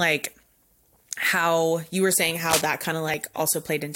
like how you were saying how that kind of like also played into